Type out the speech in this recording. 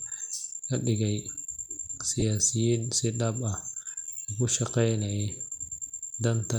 ka dhigay siyaasiyiin si dhab ah ugu shaqeynaya danta.